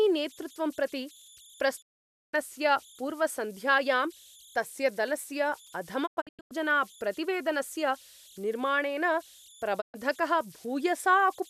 कम्पनीनेतृत्वं प्रति प्रस्तुतीकरणस्य पूर्वसन्ध्यायां तस्य दलस्य अधमपरियोजनाप्रतिवेदनस्य निर्माणेन प्रबन्धकः भूयसा अकुप्यत्।